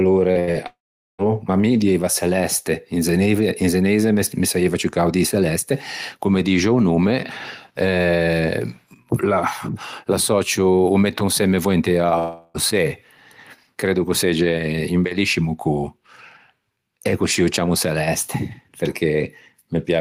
colore azurro ma dieiva çeleste in zeneise me saieiva ciù cao dî çeleste comme dixe o nomme l'assòcio, o metto insemme voentea a-o çê creddo ch'o segge un belliscimo cô e coscì ô ciammo çeleste perché o me